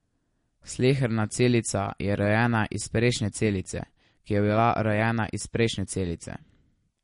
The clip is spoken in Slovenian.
Sleherna celica je rojena iz prejšnje celice, ki je bila rojena iz prejšnje celice.